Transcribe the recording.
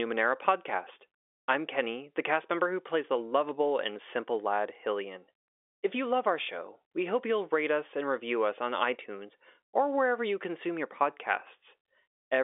Numenera podcast. I'm Kenny, the cast member who plays the lovable and simple lad Hillian. If you love our show, we hope you'll rate us and review us on iTunes or wherever you consume your podcasts.